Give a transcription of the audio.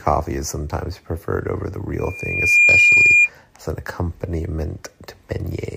coffee is sometimes preferred over the real thing-especially as an accompaniment to beignets.